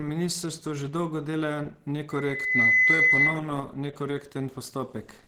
ministrstvu že dolgo delajo nekorektno: "To je ponovno nekorekten postopek.